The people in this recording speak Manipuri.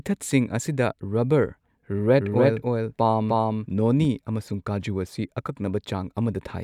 ꯏꯊꯠꯁꯤꯡ ꯑꯁꯤꯗ ꯔꯕꯔ , ꯔꯦꯗ ꯑꯣꯏꯜ, ꯄꯥꯝ, ꯅꯣꯅꯤ ꯑꯃꯁꯨꯡ ꯀꯥꯖꯨ ꯑꯁꯤ ꯑꯀꯛꯅꯕ ꯆꯥꯡ ꯑꯃꯗ ꯊꯥꯏ꯫